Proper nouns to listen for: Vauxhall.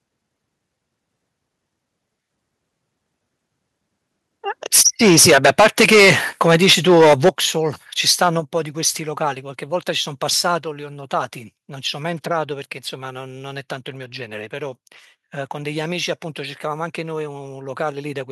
Sì, sì, vabbè, a parte che, come dici tu, a Vauxhall ci stanno un po' di questi locali, qualche volta ci sono passato, li ho notati, non ci sono mai entrato perché insomma non, non è tanto il mio genere, però eh, con degli amici appunto cercavamo anche noi un locale lì da,